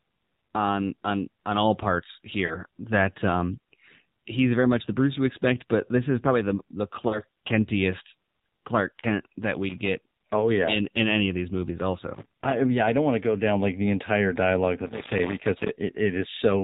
on on on all parts here that um he's very much the Bruce you expect, but this is probably the the Clark Kentiest Clark Kent that we get Oh yeah, in in any of these movies also. I yeah, I don't want to go down like the entire dialogue that they say because it, it, it is so